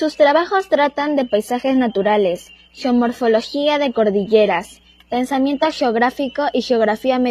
Sus trabajos tratan de paisajes naturales, geomorfología de cordilleras, pensamiento geográfico y geografía